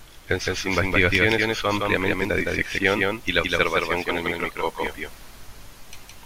En sus investigaciones usó ampliamente la disección y la observación con el microscopio.